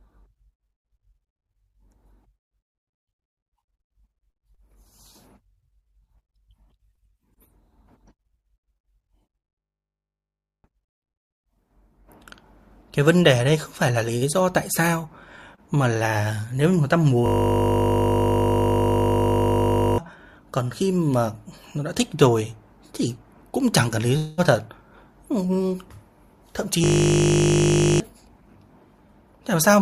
Cái vấn đề ở đây không phải là lý do tại sao, mà là nếu người ta muốn Còn khi mà nó đã thích rồi thì cũng chẳng cần lý do thật. thậm chí chất Làm sao